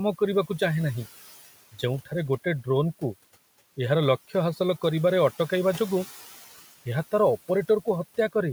କାମ କରିବାକୁ ଚାହେଁ ନାହିଁ ଯେଉଁଠାରେ ଗୋଟେ ଡ୍ରୋନ୍‌କୁ ଏହାର ଲକ୍ଷ୍ୟ ହାସଲ କରିବାରେ ଅଟକାଇବା ଯୋଗୁଁ ଏହା ତା'ର ଅପରେଟରକୁ ହତ୍ୟା କରେ।